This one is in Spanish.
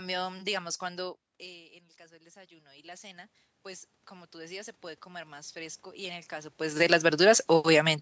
cambio, digamos, cuando eh, en el caso del desayuno y la cena, pues como tú decías, se puede comer más fresco y en el caso, pues, de las verduras, obviamente